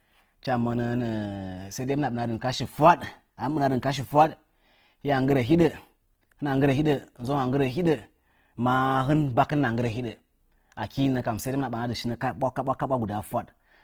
Hichamonənɨ sai dai hɨmɨna ɓɨnadɨn kashi fwaɗ. Hiya nggɨrə hiɗə, hɨna nggɨrə hiɗə, nzəngwa nggɨrə hiɗə. Ma hin bakin hɨnki nggɨrə hiɗə akɨ nə ja sai hɨmɨna ɓana shinə kaɓwa kaɓwa guda fwaɗ.